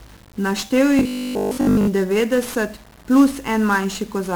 Naštel jih je osemindevetdeset, plus en manjši